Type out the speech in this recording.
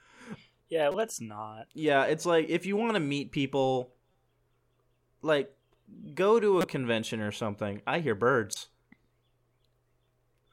Yeah, let's not. Yeah, it's like if you want to meet people, like go to a convention or something. I hear birds.